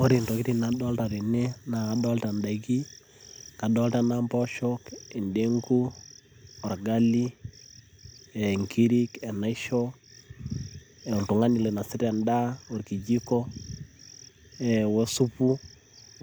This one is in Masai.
Ore intokiting' nadolta tene, naa adolta indaiki, kadolta na mpoosho, endegu, orgali, nkirik, enaisho, oltung'ani loinasita endaa, orkijiko, eh osupu.